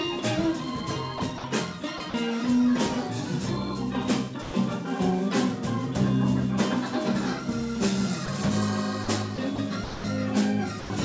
you.